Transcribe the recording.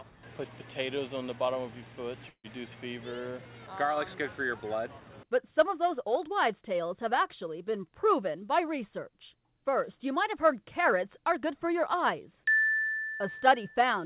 Put potatoes on the bottom of your foot to reduce fever. Um, Garlic's good for your blood. But some of those old wives' tales have actually been proven by research. First, you might have heard carrots are good for your eyes. A study found